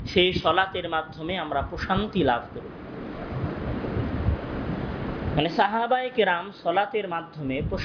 সেই সলাতের মাধ্যমে আমরা প্রশান্তি লাভ করব মানে সাহাবাই কেরাম সলাতের মাধ্যমে